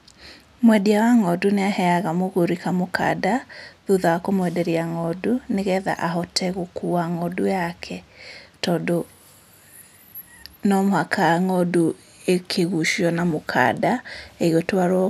Mwendia wa ng'ondu nĩaheaga mũgũri kamũkanda, thutha wa kũmwenderia ng'ondu nĩgetha ahote gũkua ng'ondu yake tondũ no mũhaka ng'ondu ĩkĩgucio na mũkanda ĩgĩtwarwo